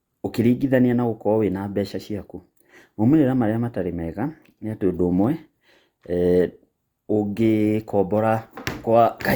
ũkĩringithania na gũkorwo wĩna mbeca ciaku. Maumĩrĩra marĩa matarĩ mega nĩ atĩ ũndũ ũmwe ũngĩkombora gwa